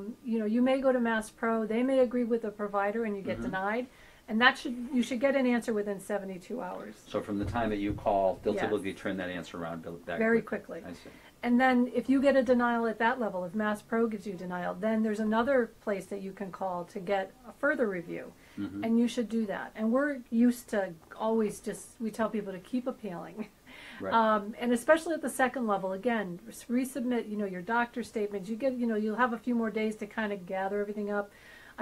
you know, you may go to Mass Pro, they may agree with the provider and you get mm -hmm. denied. And that should you should get an answer within 72 hours. So from the time that you call, they'll yes. typically turn that answer around very quickly. quickly. I see. And then if you get a denial at that level, if Mass Pro gives you denial, then there's another place that you can call to get a further review. Mm-hmm. And you should do that. And we're used to always just, we tell people to keep appealing. Right. Um, and especially at the second level, again, resubmit, you know, your doctor statements. You get, you know, you'll have a few more days to kind of gather everything up. I